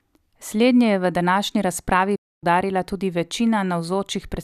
Slednje je v današnji razpravi poudarila tudi večina navzočih